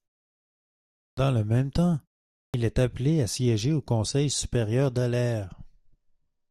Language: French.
Dans le même temps, il est appelé à siéger au Conseil Supérieur de l'Air.